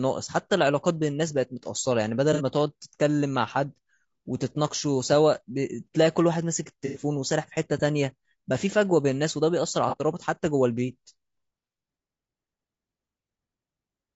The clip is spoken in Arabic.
ناقص حتى العلاقات بين الناس بقت متأثرة يعني بدل ما تقعد تتكلم مع حد وتتناقشوا سوا ب- تلاقي كل واحد ماسك التليفون وسارح في حتة تانية بقى في فجوة بين الناس وده بيأثر على الترابط حتى جوه البيت